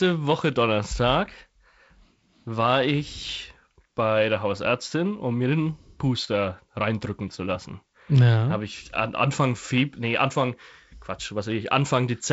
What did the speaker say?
Woche Donnerstag war ich bei der Hausärztin, um mir den Booster reindrücken zu lassen. Ja. Habe ich an Anfang Februar, nee, Anfang, Quatsch, was ich, Anfang